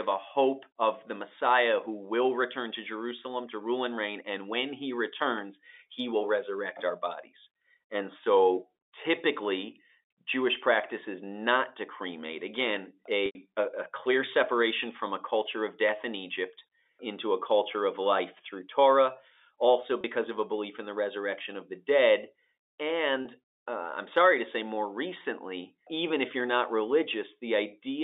of a hope of the Messiah who will return to Jerusalem to rule and reign and when he returns he will resurrect our bodies and so typically Jewish practice is not to cremate again a, a, a clear separation from a culture of death in Egypt into a culture of life through Torah also because of a belief in the resurrection of the dead. And uh, I'm sorry to say, more recently, even if you're not religious, the idea